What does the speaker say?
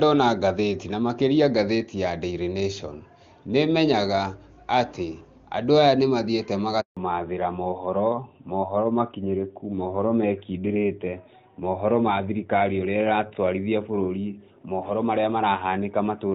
ndona ngatheti, na makĩria ngatheti ya Daily Nation, nĩ menyaga atĩ, andũ aya nĩ mathiĩte magatũmaathĩra moohoro, moohoro makinyĩrĩku, moohoro mekindĩrĩte, moohoro ma thirikari ũrĩa ĩratwarithia bũrũri, moohoro marĩa marahanĩka matũra-inĩ